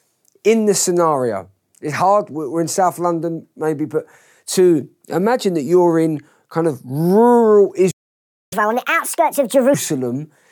in the scenario. It's hard, we're in South London maybe, but to imagine that you're in kind of rural Israel on the outskirts of Jerusalem